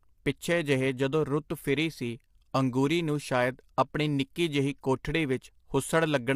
ਪਿਛੇ ਜਿਹੇ ਜਦੋਂ ਰੁੱਤ ਫਿਰੀ ਸੀ, ਅੰਗੂਰੀ ਨੂੰ ਸ਼ਾਇਦ ਆਪਣੀ ਨਿੱਕੀ ਜਿਹੀ ਕੋਠੜੀ ਵਿਚ ਹੁੱਸੜ ਲਗਣ